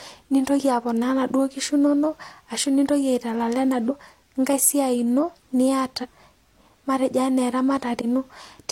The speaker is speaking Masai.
nintokii apona endaa oo nkishu inonok ashuu nintoki aitalala enaduo nkai siai ino niata matejo enaa eramatare inoo